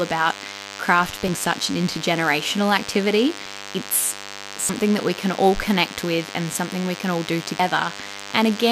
about craft being such an intergenerational activity. It's something that we can all connect with and something we can all do together. And